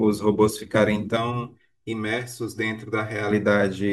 os robôs ficarem tão imersos dentro da realidade